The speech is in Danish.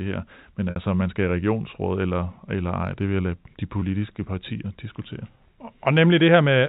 her. Men altså, man skal i regionsråd eller, eller ej, det vil jeg lade de politiske partier diskutere. Og nemlig det her med,